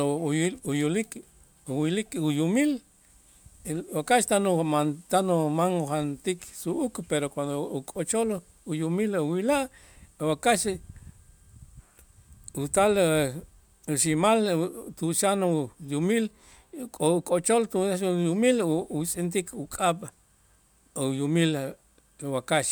uyi- uyilik uwilik uyumil wakax tan uman tan uman ujantik su'uk pero cuando uk'ochol uyumil awila' a' wakaxej utal uxi'mal tu'ux tan uyumil k'o- k'ochol uyumil u- usentik uk'ab' uyumil a' wakax.